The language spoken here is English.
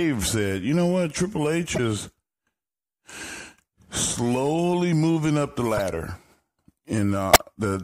Dave said, you know what? Triple H is slowly moving up the ladder in uh, the